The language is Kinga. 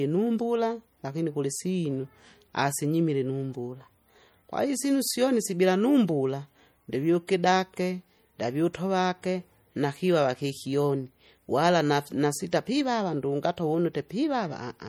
numbula, lakini kuli sinu asinyimile numbula. Kwaiyo sinu syoni si bila numbula, ndavyugidage, ndavyutovage, na hivava hikioni, wala naf- nasita pivava ndo ungato unete pivava.